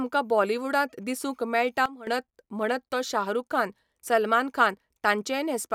आमकां बॉलिवुडांत दिसूंक मेळटा म्हणत म्हणत तो शाहरूख खान, सलमान खान, तांचेंय न्हेसपाची